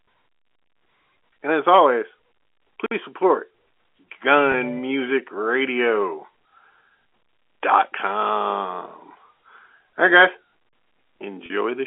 And as always, please support gunmusicradio.com. All right, guys, enjoy the